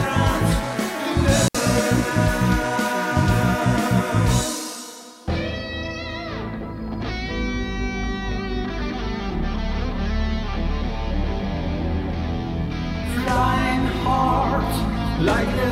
like the